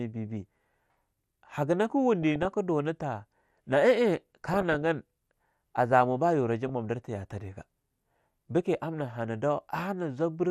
bebah hagah na ka wunde na ke dunata na'ai ka nagan a zamo bah yurah jim mwamdirtha yataregah be ke amnah hanah dau ana zwab birah